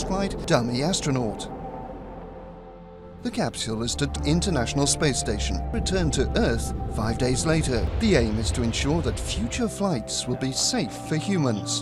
flight dummy astronaut. The capsule is to International Space Station, return to Earth five days later. The aim is to ensure that future flights will be safe for humans.